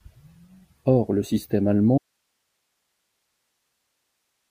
Or, le système allemand